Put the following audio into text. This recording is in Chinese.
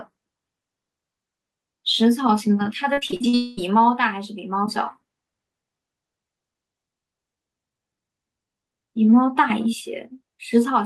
食草型的，它的体积比猫大还是比猫小？比猫大一些，食草